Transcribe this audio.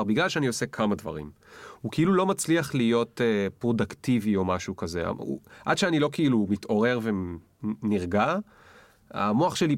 בגלל שאני עושה כמה דברים. הוא כאילו לא מצליח להיות אה, פרודקטיבי או משהו כזה. הוא, עד שאני לא כאילו מתעורר ונרגע, המוח שלי